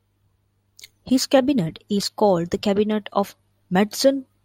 His cabinet is called the Cabinet of Madsen-Mygdal.